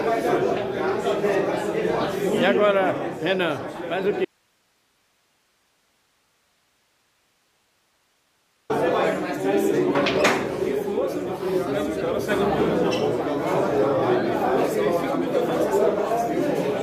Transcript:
E agora, Renan, faz o quê?